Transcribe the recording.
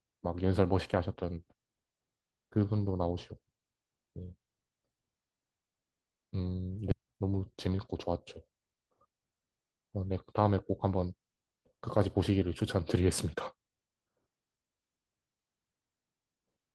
막 연설 멋있게 하셨던 그분도 나오시고, 네. 음, 너무 재밌고 좋았죠. 어, 네. 다음에 꼭 한번 끝까지 보시기를 추천드리겠습니다.